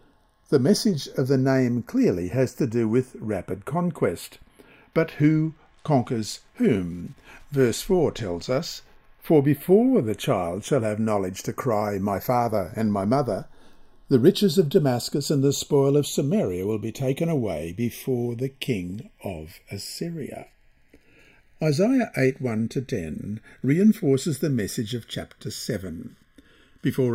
The message of the name clearly has to do with rapid conquest. But who conquers whom? Verse 4 tells us, for before the child shall have knowledge to cry, My father and my mother, the riches of Damascus and the spoil of Samaria will be taken away before the king of Assyria. Isaiah 8 1 to 10 reinforces the message of chapter 7. Before